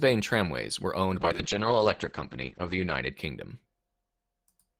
tramways were owned by the General Electric Company of the United Kingdom.